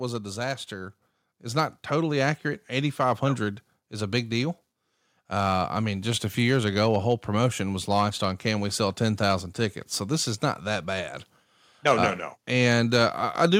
was a disaster is not totally accurate. 8,500 is a big deal. Uh, I mean, just a few years ago, a whole promotion was launched on Can We Sell 10,000 Tickets? So this is not that bad. No, no, uh, no. And uh, I do